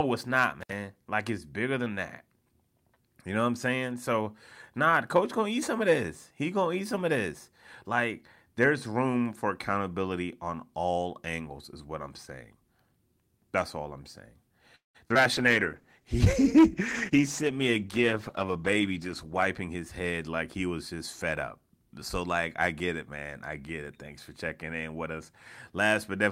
it's not, man. Like, it's bigger than that. You know what I'm saying? So, nah, coach gonna eat some of this. He gonna eat some of this. Like, there's room for accountability on all angles, is what I'm saying. That's all I'm saying. Thrashinator, he he sent me a gif of a baby just wiping his head like he was just fed up. So like I get it, man. I get it. Thanks for checking in What us. Last but